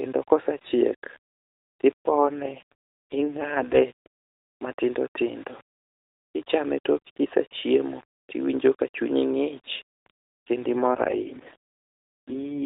kendo ka osechiek, ipone, ing'ade matindo tindo, ichame iyieng' tok ka isechiemo to iwinjo ka chunyi ng'ich kendo imor ahinya